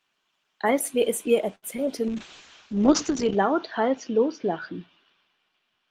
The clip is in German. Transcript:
Als wir es ihr erzählten, musste sie lauthals loslachen.